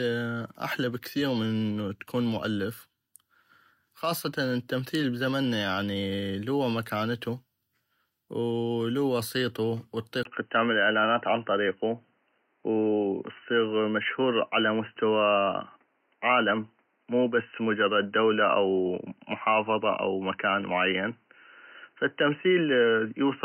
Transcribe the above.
احلى بكثيغ انو تكون مولف خاصة انو التمثيل بزمنا يعني لوا مكانتو ولوا صيتو واطيق تعمل اعلانات عن طريقو واصيغ مشهور على مستوى عالم مو بس مجرد دولة او محافظة او مكان معين فالتمثيل يوصل